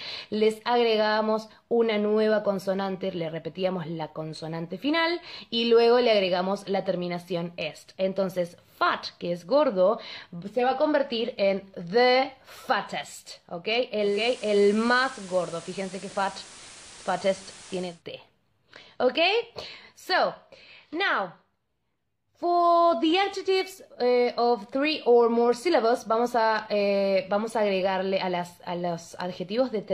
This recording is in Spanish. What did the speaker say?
les agregábamos una nueva consonante, le repetíamos la consonante final y luego le agregamos la terminación est. Entonces, fat, que es gordo, se va a convertir en the fattest, ¿ok? El más gordo. Fíjense que fat, fattest tiene dos Okay? So, now, for the adjectives eh, of three or more syllables, vamos a, eh, vamos a agregarle a, las, a los adjetivos de